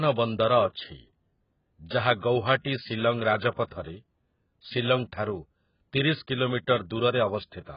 ବିମାନବନ୍ଦର ଅଛି, ଯାହା ଗୌହାଟୀ-ଶିଲଂ ରାଜପଥରେ ଶିଲଂଠାରୁ ତିରିଶ କିଲୋମିଟର ଦୂରରେ ଅବସ୍ଥିତ ।